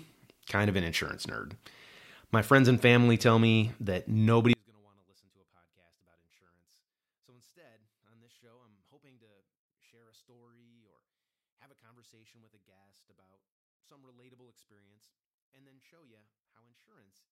kind of an insurance nerd. My friends and family tell me that nobody is going to want to listen to a podcast about insurance. So instead, on this show, I'm hoping to share a story or have a conversation with a guest about some relatable experience, and then show you how insurance